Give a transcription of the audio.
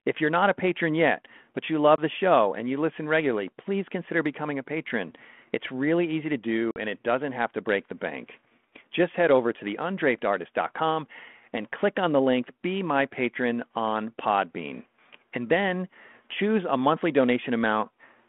if you're not a patron yet but you love the show and you listen regularly please consider becoming a patron it's really easy to do and it doesn't have to break the bank just head over to theundrapedartist.com and click on the link Be My Patron on Podbean. And then choose a monthly donation amount